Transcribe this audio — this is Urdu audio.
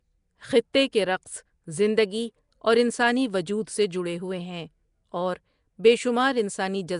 خطے کے رقص زندگی اور انسانی وجود سے جڑے ہوئے ہیں اور بے شمار انسانی